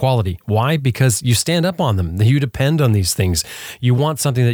quality. Why? Because you stand up on them. You depend on these things. You want something that